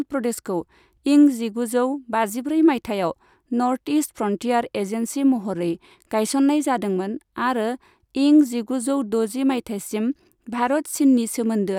प्रदेशखौ इं जिगुजौ बाजिब्रै मायथाइयाव नर्थ ईस्ट फ्रन्टियार एजेन्सि महरै गायसननाय जादोंमोन आरो इं जिगुजौ द'जि मायथाइसिम भारत चिननि सोमोन्दोआ